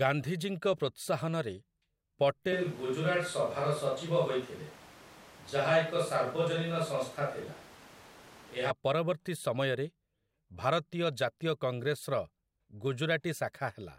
ଗାନ୍ଧିଜୀଙ୍କ ପ୍ରୋତ୍ସାହନରେ ପଟେଲ୍ ଗୁଜରାଟ ସଭାର ସଚିବ ହୋଇଥିଲେ, ଯାହା ଏକ ସାର୍ବଜନୀନ ସଂସ୍ଥା ଥିଲା । ଏହା ପରବର୍ତ୍ତୀ ସମୟରେ ଭାରତୀୟ ଜାତୀୟ କଂଗ୍ରେସର ଗୁଜରାଟୀ ଶାଖା ହେଲା ।